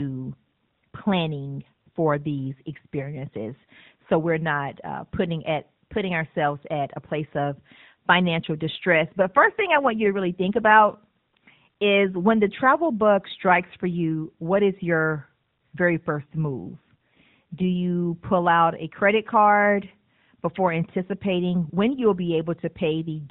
to planning for these experiences so we're not uh, putting at putting ourselves at a place of financial distress but first thing i want you to really think about is when the travel bug strikes for you, what is your very first move? Do you pull out a credit card before anticipating when you'll be able to pay the